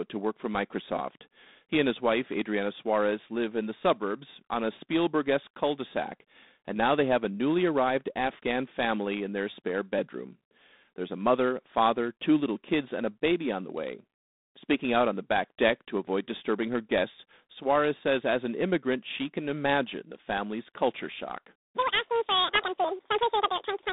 to work for Microsoft. He and his wife, Adriana Suarez, live in the suburbs on a Spielberg cul de sac, and now they have a newly arrived Afghan family in their spare bedroom. There's a mother, father, two little kids, and a baby on the way. Speaking out on the back deck to avoid disturbing her guests, Suarez says as an immigrant, she can imagine the family's culture shock. They were asking for Afghan food, so I'm pretty sure that they're trying to find